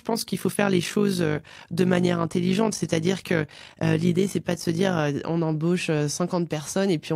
pense qu'il faut faire les choses euh, de manière intelligente, c'est-à-dire que l'idée c'est pas de se dire on embauche 50 personnes et puis